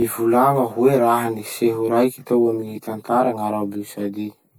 mivolagna hoe raha-niseho raiky teo amy gny tantaran'Arabi Saodita?